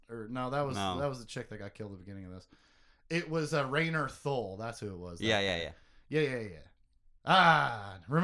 Or no, that was no. that was the chick that got killed at the beginning of this. It was uh, Rainer Thole. That's who it was. yeah, yeah, yeah, yeah, yeah, yeah. Ah,